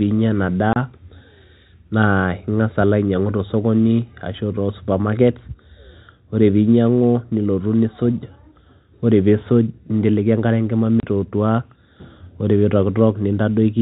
piinya ena daa naa ing'asa alo ainyang'u to sokoni ashu too supermarkets, ore piinyang'u nilotu nisuj ore piisuj ninteleki enkare enkima mitootua. Ore piitokitok nintadoiki